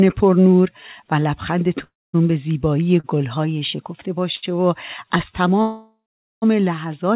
پرنور و لبخندتون به زیبایی گلهای شکفته باشه و از تمام